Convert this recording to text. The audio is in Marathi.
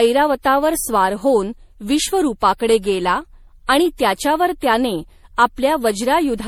ऐरावतावर स्वार होऊन विश्वरूपाकडे गेला आणि त्याच्यावर त्याने आपल्या वज्रायुधाचा